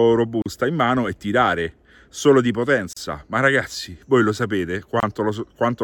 robusta in mano e tirare solo di potenza. Ma ragazzi, voi lo sapete quanto lo so, quanto